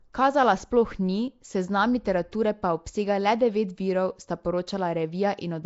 Kazala sploh ni, seznam literature pa obsega le devet virov, sta poročala revija in